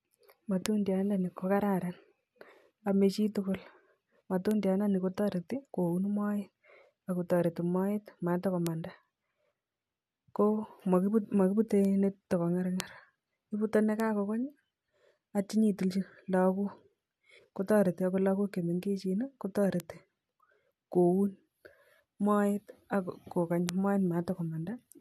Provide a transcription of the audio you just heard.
Matundyandani ko kararan, ame chitugul. Matundyandani ko toretoi koun moe ako toreti moet matukumanda. ko Makibute ni tokong'arng'ar. Kibute ne kakukuny atinyotilji lakok, ko toreti akot lakok che mengechen ko toreti koun moet akokany moet matokomang'da,